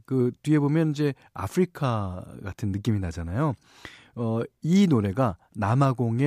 그 뒤에 보면 이제 아프리카 같은 느낌이 나잖아요. 어, 이 노래가 남아공의